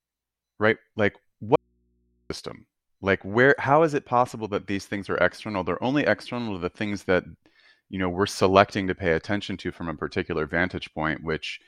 Right? Like what system? Like where how is it possible that these things are external? They're only external to the things that you know we're selecting to pay attention to from a particular vantage point, which